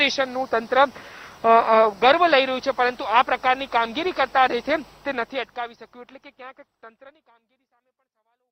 કોર્પોરેશનનું તંત્ર ગર્વ લઈ રહ્યું છે પરંતુ આ પ્રકારની કામગીરી કરતા રહે છે તે નથી અટકાવી શક્યું એટલે કે ક્યાંક તંત્રની કામગીરી સામે પણ સવાલો